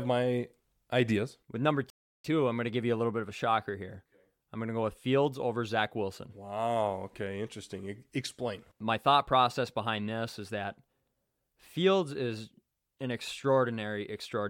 my ideas. With number two, I'm going to give you a little bit of a shocker here. I'm going to go with Fields over Zach Wilson. Wow. Okay. Interesting. explain. My thought process behind this is that Fields is an extraordinary, extraordinary